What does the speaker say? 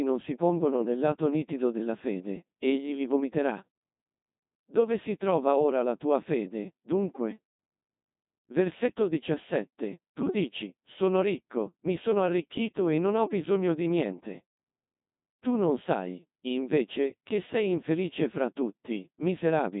non si pongono nel lato nitido della fede, egli li vomiterà. Dove si trova ora la tua fede, dunque? Versetto 17. Tu dici, sono ricco, mi sono arricchito e non ho bisogno di niente. Tu non sai, invece, che sei infelice fra tutti, miserabile,